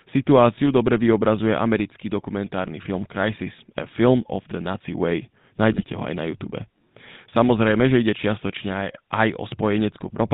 Situáciu dobre vyobrazuje americký dokumentárny film Crisis, a film of the Nazi way. Nájdete ho aj na YouTube. Samozrejme, že ide čiastočne aj, aj o spojeneckú